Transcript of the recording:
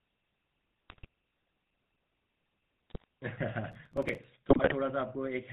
okay तो मैं थोड़ा सा आपको एक